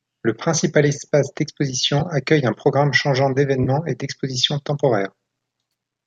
Le principal espace d'exposition accueille un programme changeant d'événements et d'expositions temporaires.